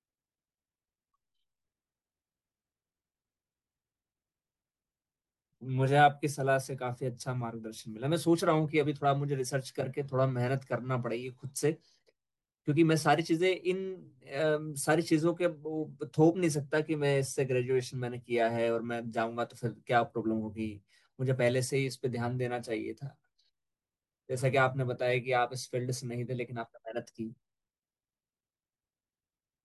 मुझे आपकी सलाह से काफी अच्छा मार्गदर्शन मिला मैं सोच रहा हूँ कि अभी थोड़ा मुझे रिसर्च करके थोड़ा मेहनत करना पड़ेगी खुद से क्योंकि मैं सारी चीजें इन अम, सारी चीजों के वो थोप नहीं सकता कि मैं इससे ग्रेजुएशन मैंने किया है और मैं जाऊंगा तो फिर क्या प्रॉब्लम होगी मुझे पहले से ही इस पे ध्यान देना चाहिए था जैसा कि आपने बताया कि आप इस फील्ड से नहीं थे लेकिन आपने मेहनत की